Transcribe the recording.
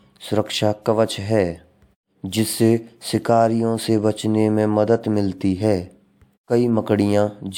सुरक्षा कवच है जिससे शिकार से बचाने में मदद मिलती है। कई मकड़िया